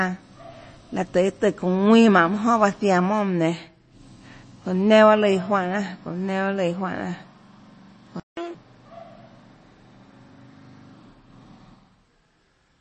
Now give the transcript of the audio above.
láhå tøhê iâ tùã çounã ðuinã mánhå iâ jonà manã zianã mounà meinhâ nénâ çonãnenã pahâ lùã iã juánhã jnanà çonãnenã pahâ lùã iã juánhã jnanà*ruido*